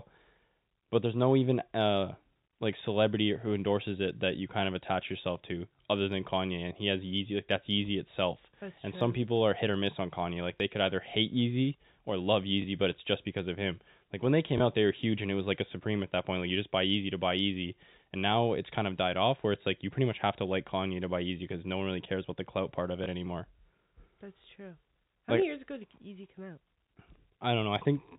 but there's no even uh like celebrity who endorses it that you kind of attach yourself to other than Kanye and he has Yeezy like that's Yeezy itself. That's and true. some people are hit or miss on Kanye. Like they could either hate Yeezy or love Yeezy, but it's just because of him. Like when they came out they were huge and it was like a supreme at that point. Like you just buy Yeezy to buy Yeezy. And now it's kind of died off where it's like you pretty much have to like Kanye to buy Yeezy because no one really cares about the clout part of it anymore. That's true. How like, many years ago did Yeezy come out? I don't know. I think